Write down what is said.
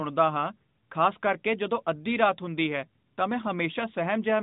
ਸੁਣਦਾ ਹਾਂ, ਖਾਸ ਕਰਕੇ ਜਦੋਂ ਅੱਧੀ ਰਾਤ ਹੁੰਦੀ ਹੈ ਤਾਂ ਮੈਂ ਹਮੇਸ਼ਾ ਸਹਿਮ ਜਿਹਾ